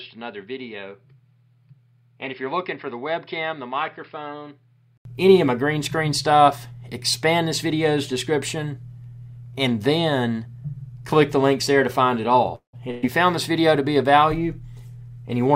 another video. And if you're looking for the webcam, the microphone, any of my green screen stuff, expand this video's description, and then click the links there to find it all. And if you found this video to be of value and you want